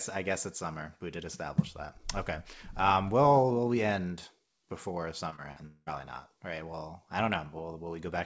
I guess it's summer. We did establish that. Okay. Um. Will Will we end before summer ends? Probably not. All right. Well, I don't know. Will Will we go back